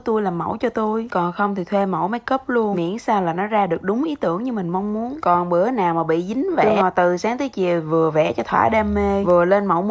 tôi làm mẫu cho tôi còn không thì thuê mẫu cấp luôn miễn sao là nó ra được đúng ý tưởng như mình mong muốn còn bữa nào mà bị dính vẽ từ sáng tới chiều vừa vẽ cho thỏa đam mê vừa lên mẫu